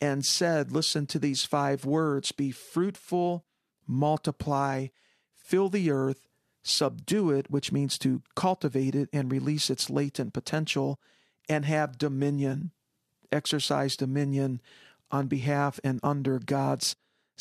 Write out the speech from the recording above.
and said, Listen to these five words be fruitful, multiply, fill the earth, subdue it, which means to cultivate it and release its latent potential, and have dominion, exercise dominion on behalf and under God's